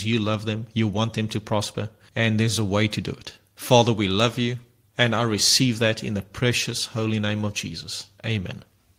you love them, you want them to prosper, and there's a way to do it. Father, we love you, and I receive that in the precious holy name of Jesus. Amen.